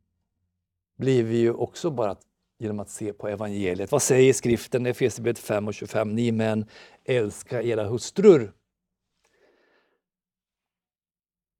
blir vi ju också bara genom att se på evangeliet. Vad säger skriften i Efesierbrevet 5 och 25? Ni män, älska era hustrur.